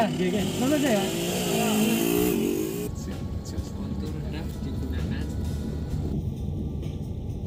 oke, nggih leres ya